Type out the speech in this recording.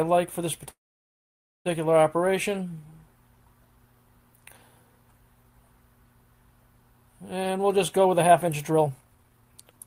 like for this particular operation. and we'll just go with a half inch drill.